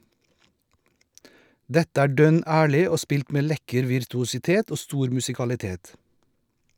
Dette er dønn ærlig og spilt med lekker virtuositet og stor musikalitet.